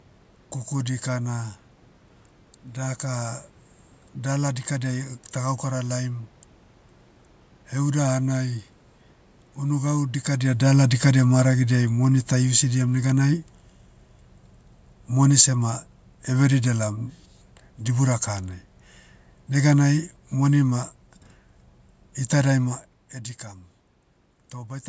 Kuku dikana, daka, dala dikadai tagaukara laim, heuda hanai, unu gau dikadia dala dikadia maragidiai moni ta iusidiam neganai, moni seh ma, everida laom, dibura kahanai. Neganai, moni ma, itadai ma, edikam. Toh baita